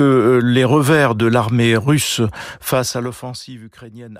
euh, les revers de l'armée russe face à l'offensive ukrainienne